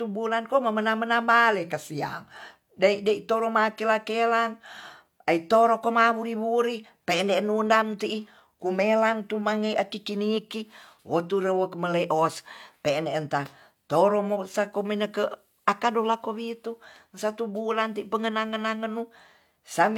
bulan ko ma mana maale kasiang de tolong makela-kelan ai toro koman wuri-wuri pende nunam ti'i kumelang akikini wotu rewek melek os pen enta toro mou sakou meneke akado lako witu satu bulan ti pengang ngenang